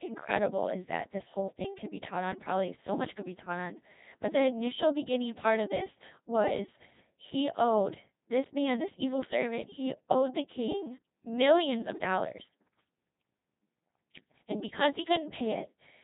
incredible is that this whole thing could be taught on probably so much could be taught on but the initial beginning part of this was he owed this man this evil servant he owed the king millions of dollars and because he couldn't pay it